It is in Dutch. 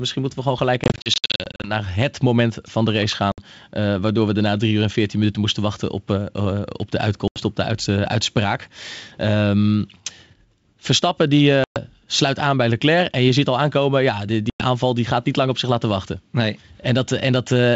misschien moeten we gewoon gelijk eventjes eh, eh, naar het moment van de race gaan. Eh, waardoor we daarna drie uur en veertien minuten moesten wachten op, op de uitkomst, op de uit, uitspraak. Ehm, Verstappen die sluit aan bij Leclerc. En je ziet al aankomen, ja, die, die aanval die gaat niet lang op zich laten wachten. Nee. En dat, en dat, en